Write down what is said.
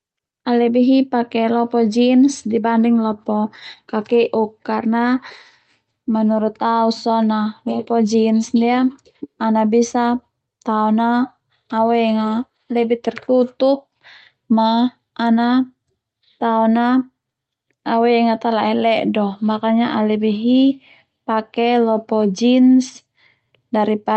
Au lebe hi pake lopo jeans dibanding lopo kakeuk karna menurut au sone lopo jeans ia ana bisa tao na au eng lebih tertutup ma ana tao na au eng tala'e le'do makanya au lebe hi pake lopo jeans daripada